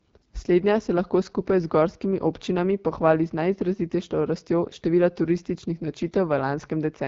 Slednja se lahko skupaj z gorskimi občinami pohvali z najizrazitejšo rastjo števila turističnih nočitev v lanskem